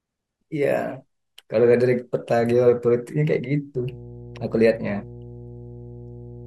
iya kalau lihat dari peta geopolitiknya kayak gitu aku lihatnya